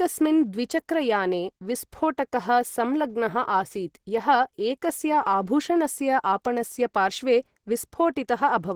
एकस्मिन् द्विचक्रयाने विस्फोटकः संलग्नः आसीत् यः एकस्य आभूषणस्य आपणस्य पार्श्वे विस्फोटितः अभवत्।